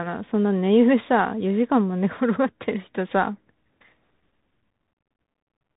なそんな寝湯でさ、4時間も寝転がってる人さ、